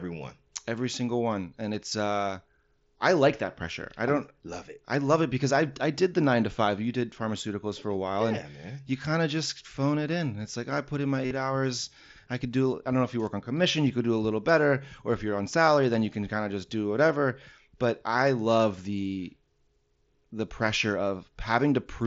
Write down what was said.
everyone. Every single one. And it's, uh, I like that pressure. I don't I love it. I love it because I I did the nine to five. You did pharmaceuticals for a while, yeah, and man. you kind of just phone it in. It's like I put in my eight hours I could do, I don't know if you work on commission, you could do a little better, or if you're on salary, then you can kind of just do whatever. But I love the the pressure of having to prove